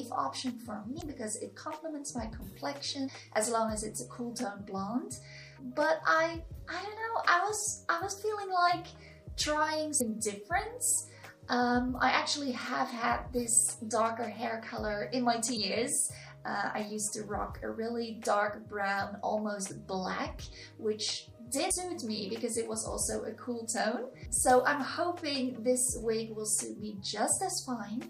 option for me because it complements my complexion as long as it's a cool tone blonde. But I, I don't know, I was, I was feeling like trying something different um, I actually have had this darker hair color in my teen years. Uh, I used to rock a really dark brown, almost black, which did suit me because it was also a cool tone. So I'm hoping this wig will suit me just as fine.